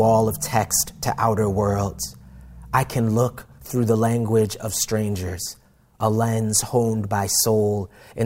wall of text to outer worlds. I can look through the language of strangers, a lens honed by soul, and